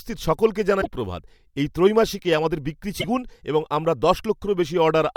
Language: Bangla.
উপস্থিত সকলকে জানাই সুপ্রভাত। এই ত্রৈমাসিকে আমাদের বিক্রি দ্বিগুণ এবং আমরা দশ লক্ষেরও বেশি অর্ডার